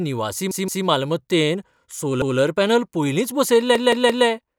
निवासी मालमत्तेंत solar panel पयलींच बसयल्ले.